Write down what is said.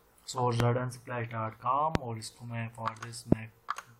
source dot Unsplash dot com और इसको मैं फॉर दिस मैं